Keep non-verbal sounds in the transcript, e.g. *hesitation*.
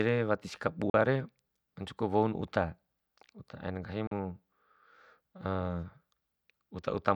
wi'irewatisi kabu'are wancuku wouna uta, naina nggahimu *hesitation* uta uta